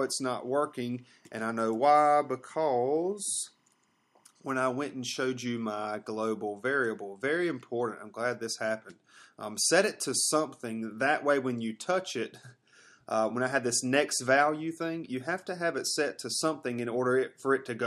it's not working, and I know why because when I went and showed you my global variable, very important. I'm glad this happened. Um, set it to something that way when you touch it, uh, when I had this next value thing, you have to have it set to something in order it, for it to go